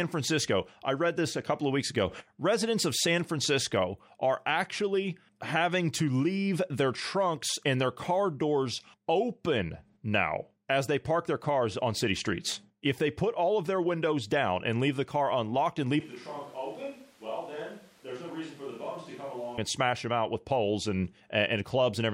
Francisco, I read this a couple of weeks ago. Residents of San Francisco are actually having to leave their trunks and their car doors open now as they park their cars on city streets. If they put all of their windows down and leave the car unlocked and leave the trunk open, well, then there's no reason for the bums to come along and smash them out with poles and and clubs and